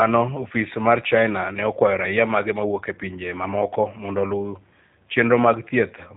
mano, ofis mar China ne okwayo raia mage mawuok e pinje mamoko mondo oluw chenro mag thieth